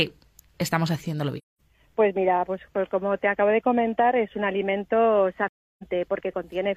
que estamos haciéndolo bien. Pues mira, pues, pues como te acabo de comentar, es un alimento saciante porque contiene